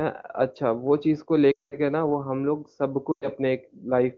अच्छा वो चीज़ को लेकर के ना वो हम लोग सबको अपने एक लाइफ